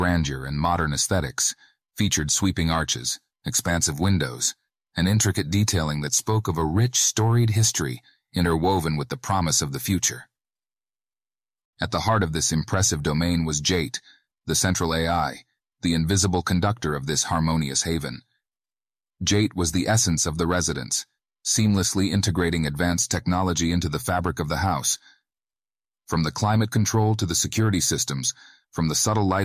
grandeur and modern aesthetics, featured sweeping arches, expansive windows, an intricate detailing that spoke of a rich, storied history interwoven with the promise of the future. At the heart of this impressive domain was JAIGHT, the central AI, the invisible conductor of this harmonious haven. JAIGHT was the essence of the residence, seamlessly integrating advanced technology into the fabric of the house. From the climate control to the security systems, from the subtle lighting